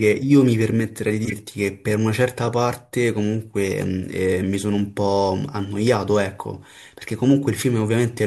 che io mi permetterei di dirti che per una certa parte comunque mh, eh, mi sono un po' annoiato, ecco, perché comunque il film ovviamente è